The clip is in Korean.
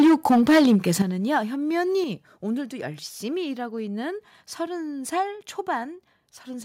1608님께서는요, 현면이 오늘도 열심히 일하고 있는 30살 초반, 30살